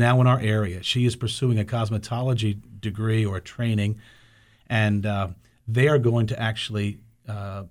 now in our area. She is pursuing a cosmetology degree or training, and they are going to actually uh,